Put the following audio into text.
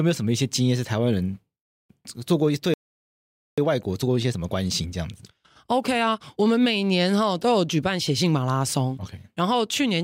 没有什么一些经验是台湾人做过对外国做过一些什么关心这样子？OK 啊，我们每年哈都有举办写信马拉松。OK，然后去年